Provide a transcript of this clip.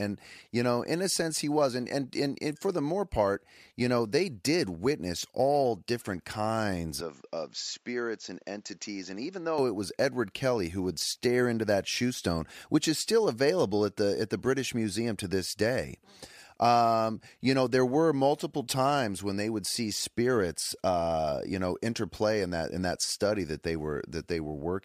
and you know in a sense he was, and and and, and for the more part, you know they did witness all different kinds of of spirits and entities, and even though it was Edward Kelly who would stare into that shew stone, which is still available at the at the British Museum to this day. Um, you know, there were multiple times when they would see spirits, uh, you know, interplay in that in that study that they were that they were working